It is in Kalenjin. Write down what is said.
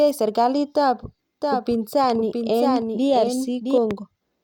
serkalit ak upinsani eng DR Congo